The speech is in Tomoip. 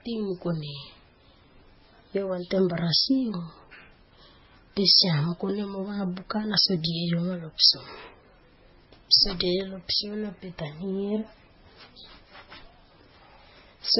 ting mung kone yo vantem bara si pesiam mung kone mo va buka na pe so die yo ma lo pso so die yo lo pso na pe ta